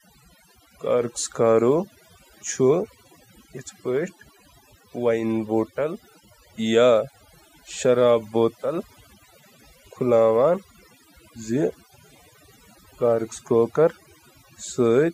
اکھ کارکسکرو چُھ کارکس منٛز موڑ دِتھ تہٕ کارکس زبردستی نیبر نیرنہٕ خٲطرٕ لیورن پیٹھ زور دِتھ شرابچ